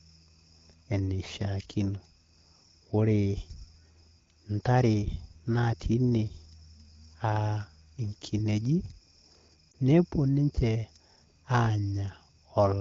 wueji neishiaakino. Ore intare naati ine aa nkinejik nepuo ninche anya